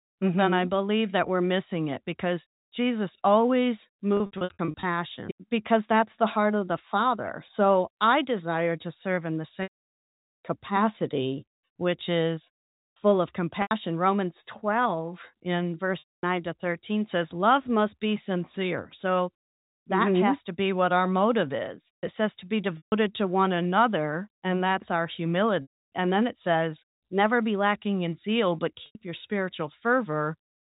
mm-hmm. then I mm-hmm. believe that we're missing it because Jesus always moved with compassion because that's the heart of the Father. So I desire to serve in the same capacity, which is full of compassion. Romans 12 in verses 9 to 13 says, Love must be sincere. So that mm-hmm. has to be what our motive is. It says to be devoted to one another, and that's our humility. And then it says, Never be lacking in zeal, but keep your spiritual fervor.